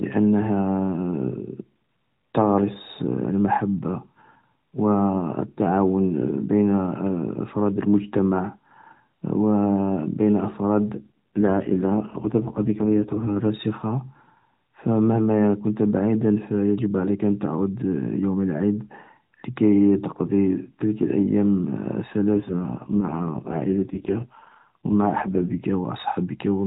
لأنها تغرس المحبة و التعاون بين أفراد المجتمع و بين أفراد العائلة و تبقى ذكرياتها راسخة فمهما كنت بعيدا فيجب عليك ان تعود يوم العيد لكي تقضي تلك الأيام الثلاثة مع عائلتك و مع احبابك وأصحابك